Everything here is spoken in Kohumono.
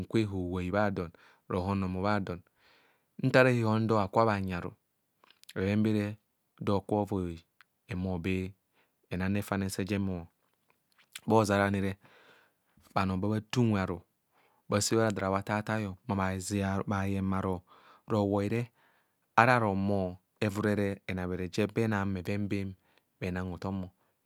kwe howai bha dọn o, rọhọn rọọmu bha dọn. Nta bhara ihon biaaku bho bhanyi ani re bheven bere dohovoi ehumo be enang refanẹ sa ado eja ehumo. Oʒara ani re bhanoo ba bha- te unwe aru bhasebho ada ars bhathathai mabhaʒena bharo bhayeng bharo rowou re ahara ronumo euurere emare je eka enanq beven